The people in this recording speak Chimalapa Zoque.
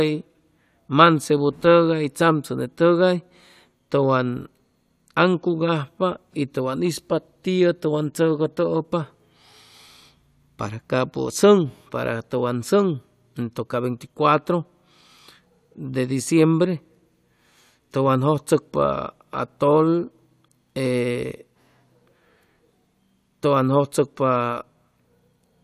mansebutʉgay, tzamchʉne tʉgay, tʉwan aŋcugajpa y tʉwan ispa tiʉ tʉwan tzʉcʉtʉpa para capʉ sʉŋ para tʉwan sʉŋ entʉ ca venticuatero de diciembre tʉwan jʉjchʉcpa atol ee tʉwan jʉjchʉcpa